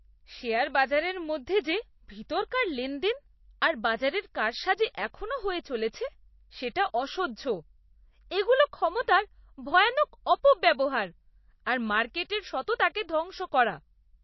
শেয়ারবাজারের মধ্যে যে ভিতরকার লেনদেন আর বাজারের কারসাজি এখনও হয়ে চলেছে, সেটা অসহ্য। এগুলো ক্ষমতার ভয়ানক অপব্যবহার, আর মার্কেটের সততাকে ধ্বংস করা।